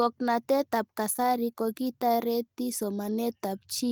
Muswognatet ab kasari ko kitareti somanet ab chii